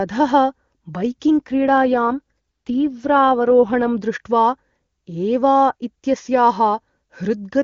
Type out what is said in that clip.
बैकिङ्ग्क्रीडायां तीव्रावरोहणं दृष्ट्वा एवा इत्यस्याः हृद्गतिः